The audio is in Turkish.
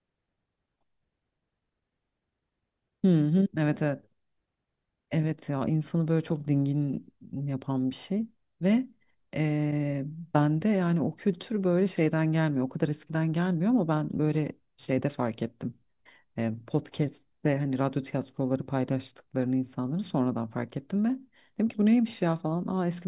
Hı hı. Evet evet. Evet ya insanı böyle çok dingin yapan bir şey ve eee bende yani o kültür böyle şeyden gelmiyor o kadar eskiden gelmiyor ama ben böyle şeyde fark ettim Eee podcast'te hani radyo tiyatroları paylaştıklarını insanları sonradan fark ettim ve dedim ki bu neymiş ya falan aa eskiden